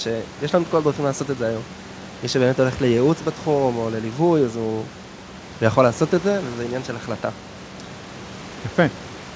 שיש לנו את כל הדרכים לעשות את זה היום. מי שבאמת הולך לייעוץ בתחום או לליווי, אז הוא, הוא יכול לעשות את זה, וזה עניין של החלטה. יפה.